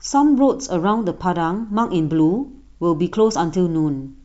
some roads around the Padang marked in blue will be closed until noon